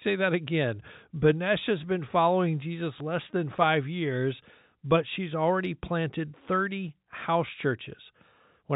say that again. Benesh has been following Jesus less than five years, but she's already planted 30 house churches. When